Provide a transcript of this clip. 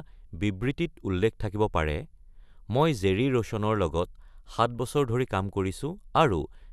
বিবৃতিত উল্লেখ থাকিব পাৰে: "মই জেৰী ৰোচনৰ লগত ৭ বছৰ ধৰি কাম কৰিছো আৰু